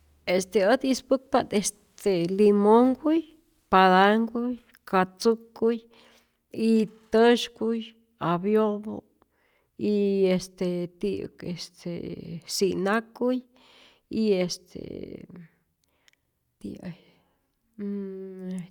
este ät ispäkpa't este limonhkuy, patanhkuy, katzukuy, y täsykuy, apyopä', y este ti'yä'k este si'nakuy, y este ti'